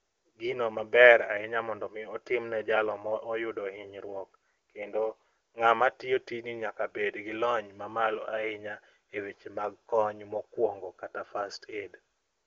gino maber ahinya mondo i otimne jalo moyudo hinyruok. Kendo ng'ama tiyo tijni nyaka bed gi lony mamalo ahinya e weche mag kony mokwongo kata first aid